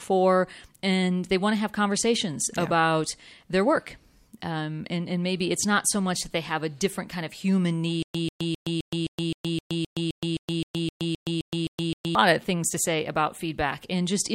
for, and they want to have conversations yeah. about their work. Um, and, and maybe it's not so much that they have a different kind of human need lot of things to say about feedback and just